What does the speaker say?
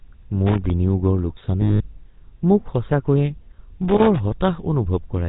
মোৰ বিনিয়োগৰ লোকচানে মোক সঁচাকৈয়ে বৰ হতাশ অনুভৱ